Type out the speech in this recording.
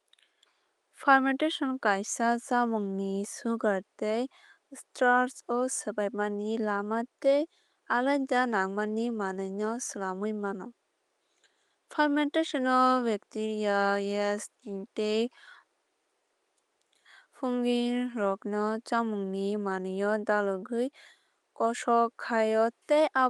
Fermentation kaisa chamung ni sugar tei starch o swbaimani lama tei alaida nangmani manwui no swlamui mano. Fermentation o bacteria yeast tei fungi rok no chamung ni manwui o dalwuigwui kosok khai o tei